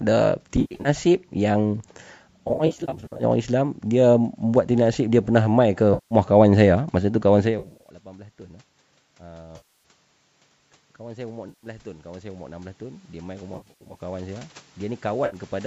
Ada tilik nasib yang orang Islam sebenarnya orang Islam dia buat tilik nasib dia pernah mai ke rumah kawan saya. Masa tu kawan saya umur 18 tahun Um, kawan saya umur 16 tahun, kawan saya umur 16 tahun, dia mai rumah rumah kawan saya. Dia ni kawan